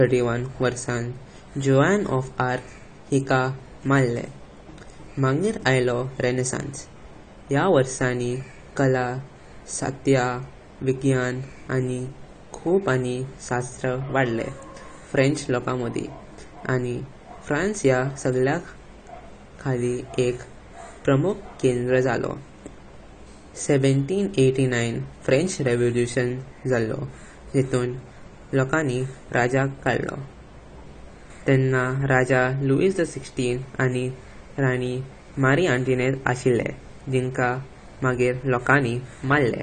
इकटिस वर्षां Joan of Arc हिका मारले। मगिर आयलो रेनेसांस। या वर्षाणी कला, शातिय, विज्ञान आनी खूप आनी शास्त्र वाडले फ्रेंच लोकां मोदि आनी फ्रांस या सगल्या खाडी एक प्रमुख केंद्र झालो। सत्राह सव नव्वेंशी फ्रेंच रेवलूशन झालो जितून लोकांनी राजाक कडालो। तेंन्ना राजा लुई पंधरह आनी राणी मेरी अंतोईनेट अशिले, जेन्का मगिर लोकांनी मारले।